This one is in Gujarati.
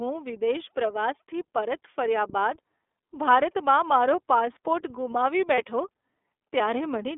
હું વિદેશ પ્રવાસથી પરત ફર્યા બાદ ભારતમાં મારો પાસપોર્ટ ગુમાવી બેઠો ત્યારે મને